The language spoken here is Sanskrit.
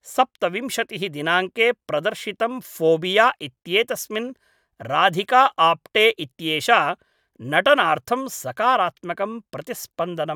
सप्तविंशतिः दिनाङ्के प्रदर्शितं फ़ोबिया इत्येतस्मिन् राधिका आप्टे इत्येषा नटनार्थं सकारात्मकं प्रतिस्पन्दनं